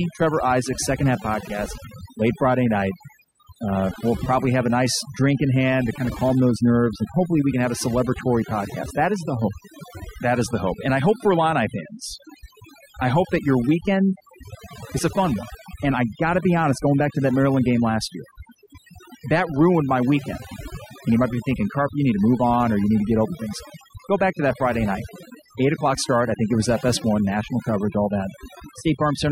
Trevor Isaac, second half podcast, late Friday night. Uh, we'll probably have a nice drink in hand to kind of calm those nerves, and hopefully we can have a celebratory podcast. That is the hope. That is the hope. And I hope for Illini fans, I hope that your weekend is a fun one. And I got to be honest, going back to that Maryland game last year, that ruined my weekend. And you might be thinking, Carp, you need to move on or you need to get over things. Go back to that Friday night, eight o'clock start. I think it was FS1, national coverage, all that. State Farm Center